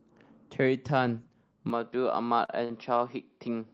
Terry Tan Mahmud Ahmad and Chao HicK Tin